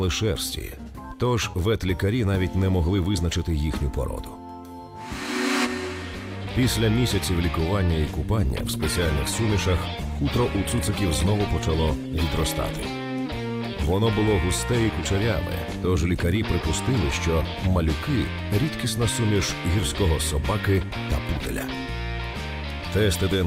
шерсті. Тож ветлікарі навіть не могли визначити їхню породу. Після місяців лікування і купання в спеціальних сумішах хутро у цуциків знову почало відростати. Воно було густе і кучеряве, тож лікарі припустили, що малюки рідкісна суміш гірського собаки та пуделя. Тести